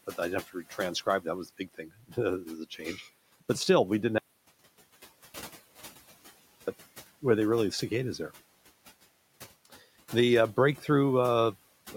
but I didn't have to transcribe. That was the big thing, the change. But still, we didn't but were they really the cicadas there? The uh, breakthrough uh,